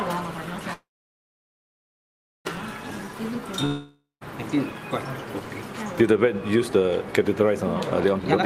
Okay. Did the vet use the catheterizer early on? Yeah,